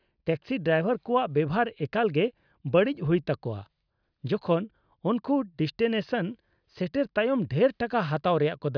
taxi driver ᱠᱚᱣᱟᱜ ᱵᱮᱣᱦᱟᱨ ᱮᱠᱟᱞᱜᱮ ᱵᱟᱹᱲᱤᱡ ᱦᱩᱩᱭᱜ ᱛᱟᱠᱚᱣᱟ ᱡᱚᱠᱷᱚᱱ ᱩᱱᱠᱩ ᱰᱮᱥᱴᱤᱱᱮᱥᱚᱱ ᱥᱮᱴᱮᱨ ᱛᱟᱭᱚᱢ ᱰᱷᱮᱨ ᱴᱟᱠᱟ ᱦᱟᱛᱟᱣ ᱨᱮᱭᱟᱜ ᱠᱚ